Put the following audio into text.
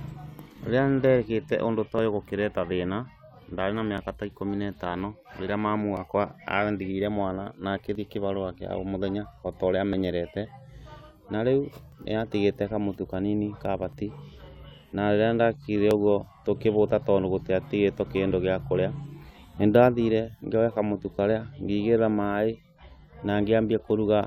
Rĩrĩa ndekĩte ũndũ toyũ gũkĩreta thĩĩna ndarĩ na mĩaka ta ĩkũmi ne tano, rĩrĩa mamu wakwa andigĩire mwana na akĩthi kivarũa kĩa o mũthenya otorĩa amenyerete, na rĩu nĩatigĩte kamũtu kanini kavati, na rĩria ndakire ũguo tũkĩvũta, tondũ gũtiatigĩto kĩndũ gĩa kũrĩa, nĩndathiire ngĩoya kamũtu karĩa ngĩigĩrĩra maĩ na ngĩambia kũruga,